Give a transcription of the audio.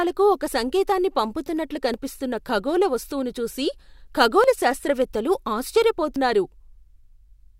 ఒక సంకేతాన్ని పంపుతున్నట్లు కనిపిస్తున్న ఖగోళ వస్తువును చూసి ఖగోళ శాస్త్రవేత్తలు ఆశ్చర్యపోతున్నారు.